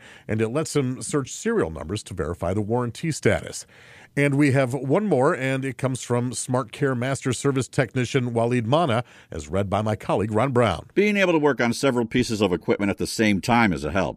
and it lets him search serial numbers to verify the warranty status. And we have one more, and it comes from Smart Care Master Service Technician Waleed Mana, as read by my colleague Ron Brown. Being able to work on several pieces of equipment at the same time is a help.